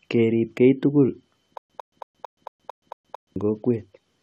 kerip kei tugul ko kokwet